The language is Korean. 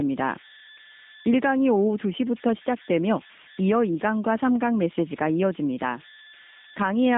진행됩니다. 1강이 오후 2시부터 시작되며 이어 2강과 3강 메시지가 이어집니다. 강의에